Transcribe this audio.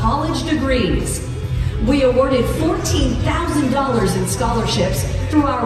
college degrees. We awarded $14,000 in scholarships through our